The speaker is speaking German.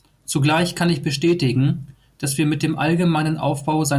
Zugleich kann ich bestätigen, dass wir mit dem allgemeinen Aufbau seines